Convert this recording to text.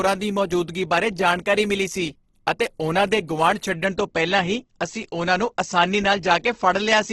ਦੀ ਮੌਜੂਦਗੀ ਬਾਰੇ ਜਾਣਕਾਰੀ ਮਿਲੀ ਸੀ ਅਤੇ ਉਨ੍ਹਾਂ ਦੇ ਗੁਆਂਢ ਛੱਡਣ ਤੋਂ ਪਹਿਲਾਂ ਹੀ ਅਸੀਂ ਉਨ੍ਹਾਂ ਨੂੰ ਆਸਾਨੀ ਨਾਲ ਜਾ ਕੇ ਫੜ ਲਿਆ